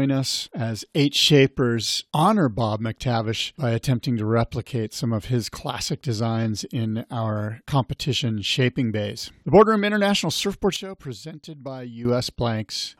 us as eight shapers honor Bob McTavish by attempting to replicate some of his classic designs in our competition shaping bays. The Boardroom International Surfboard Show presented by US Blanks